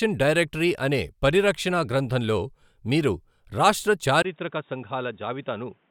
directory అనే పరిరక్షణా గ్రంధంలో మీరు రాష్ట్ర చారిత్రక సంఘాల జాబితాను